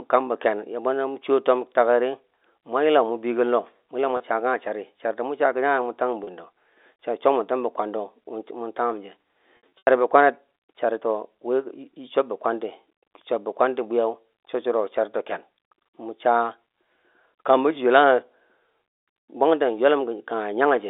kambo ken bwenno mo cho tom takeri mwa yilau mo biyeken loh yila mwa cha kangha chari charito mo cha kachanghe mo tanghum bwendo, chuwo chob men ten bi kwando, mo tanghum che, chari bikwanet charito wi chob bikwanti, chobbi kwanti bwiye cho chirro charito ken, mo cha kambo chi ywelanghe, wanten ywelum kangha yanghe che,